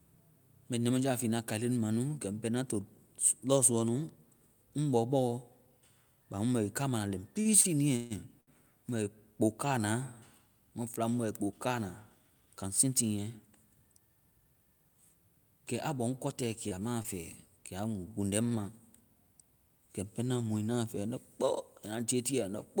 Ŋ bɛ ndiamɔja fi kaileŋnu ma nu, kɛ ŋ pɛ na to lɔ suɔ nu, ŋ bɔbɔ, banda mu mu bɛ wi kaama na leŋpiisi niiɛ, ŋ bɛ wi kpoka na. Mu fla mu bɛ wi kpoka na kaŋ same thing ɛŋ. Kɛ a bɔ ŋ kɔtɛ kia. Ma fɛ. Kɛ a gbuŋdɛ ŋ ma. Kɛ ŋ pɛ na mui na fɛ. Ndɔ kpo! Na jetiiɛ. Ndɔ kpo,